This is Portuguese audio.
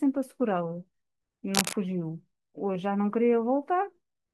sempre a segurá-la, não fugiu. Hoje já não queria voltar,